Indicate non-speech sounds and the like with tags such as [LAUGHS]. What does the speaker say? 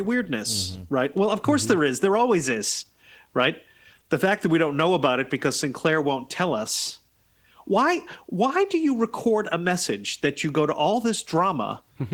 weirdness, mm-hmm. right? Well, of course mm-hmm. there is. There always is, right? The fact that we don't know about it because Sinclair won't tell us. Why why do you record a message that you go to all this drama [LAUGHS]